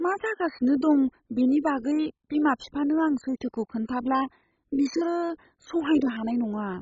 मा जागासिनो दं बेनि बागै बिमा बिफानो आं सैथोखौ खोन्थाब्ला, बिसोरो सहायनो हानाय नङा।